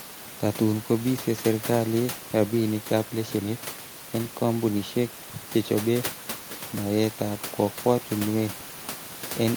Tatun kobise serkalit rabinik ab leshenit en kompunisiek che chobe noyetab kwokwotinwe enn